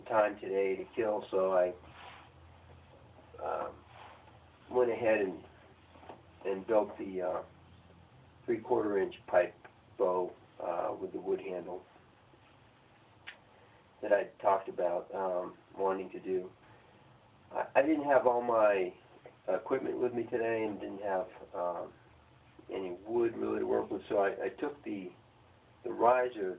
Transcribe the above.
time today to kill, so I um, went ahead and and built the uh, three-quarter inch pipe bow uh, with the wood handle that I talked about um, wanting to do. I, I didn't have all my equipment with me today and didn't have um, any wood really to work with, so I, I took the the riser